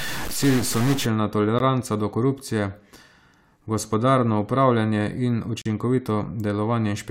Cilj so ničelna toleranca do korupcije, gospodarno upravljanje in učinkovito delovanje